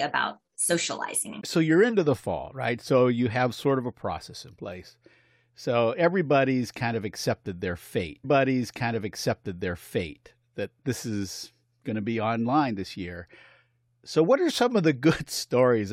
about socializing. So you're into the fall, right? So you have sort of a process in place. So everybody's kind of accepted their fate that this is going to be online this year. So, what are some of the good stories?